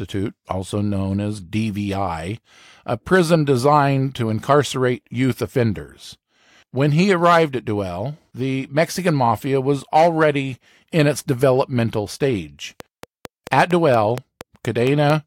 Institute, also known as DVI, a prison designed to incarcerate youth offenders. When he arrived at Deuel, the Mexican mafia was already in its developmental stage. At Deuel, Cadena